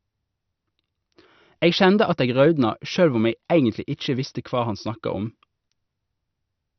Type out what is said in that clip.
Eg kjende at eg raudna sjølv om eg eigentlig ikkje visste kva han snakka om.